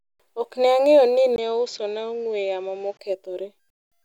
ok ne ang'eyo ni ne ouso na ong'we yamo mokethore